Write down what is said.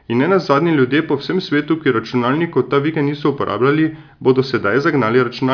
In ne nazadnje, ljudje po vsem svetu, ki računalnikov ta vikend niso uporabljali, bodo sedaj zagnali